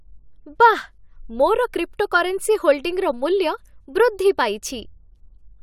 ବାଃ! ମୋର କ୍ରିପ୍ଟୋକରେନ୍ସି ହୋଲ୍ଡିଂର ମୂଲ୍ୟ ବୃଦ୍ଧିପାଇଛି।